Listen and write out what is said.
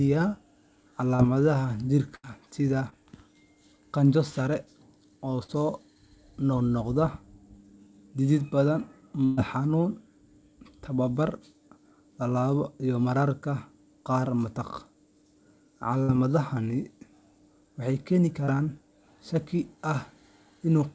fiiriyaa calaamadaha jirka sida qandho sare oo soo noqnoqota, dhidid badan, madax xanuun, tabardarri, lalabo iyo mararka qaar matag. Calaamadahani waxay keeni karaan shaki ah in uu